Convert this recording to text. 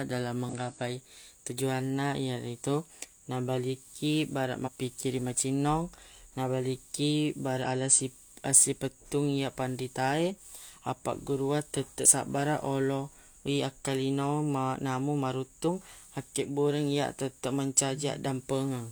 dalam menggapai tujuanna yaritu nabalikki baraq mappikkiriq macinnong nawilikkiq baraq ala assi- assipettung yapanritae appagguruang tette sabbaraq olo ri akkalino ma- namo maruttung akkibbureng ya tette mancaji addampengeng